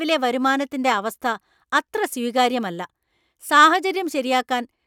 വരുമാനത്തിന്‍റെ അവസ്ഥ അത്ര സ്വീകാര്യമല്ല. സാഹചര്യം ശരിയാക്കാൻ